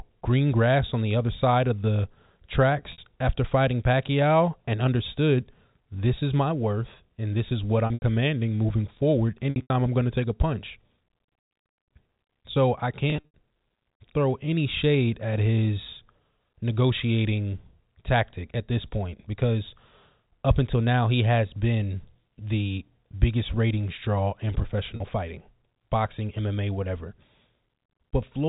green grass on the other side of the tracks after fighting Pacquiao and understood this is my worth and this is what I'm commanding moving forward anytime I'm going to take a punch. So I can't throw any shade at his negotiating tactic at this point because up until now he has been the biggest ratings draw in professional fighting, boxing, MMA, whatever. But